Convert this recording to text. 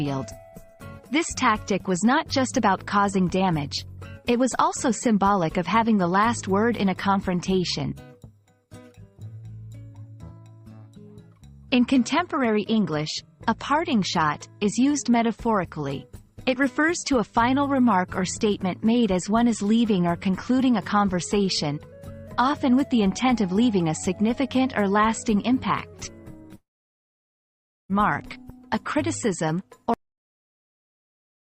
This tactic was not just about causing damage, it was also symbolic of having the last word in a confrontation. In contemporary English, a parting shot is used metaphorically, it refers to a final remark or statement made as one is leaving or concluding a conversation, often with the intent of leaving a significant or lasting impact. remark, a criticism, or